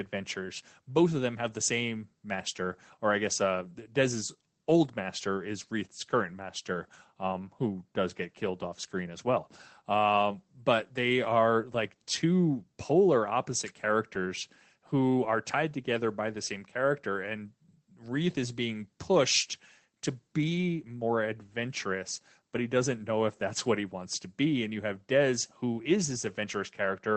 adventures. Both of them have the same master, or I guess uh, Dez's old master is Reath's current master, um, who does get killed off screen as well. Um, but they are like two polar opposite characters who are tied together by the same character, and Reath is being pushed to be more adventurous but he doesn't know if that's what he wants to be. And you have Dez, who is this adventurous character,